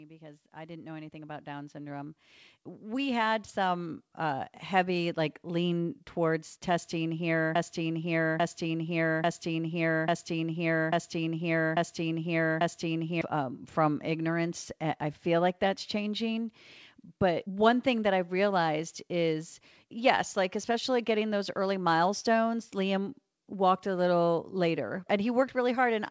because I didn't know anything about Down syndrome, we had some uh, heavy, like, lean towards testing here. um, from ignorance. I feel like that's changing but one thing that I've realized is yes, like especially getting those early milestones, Liam walked a little later and he worked really hard and